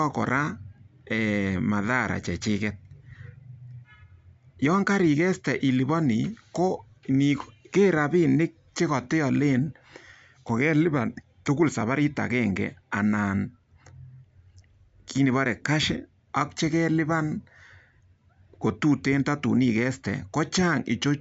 kora mathara chechiket. Yon karikeste ilipani ko niker rapinik che kateole kokelipan tugul saparit agenge ana kit nekiporei cash ko chang ichechu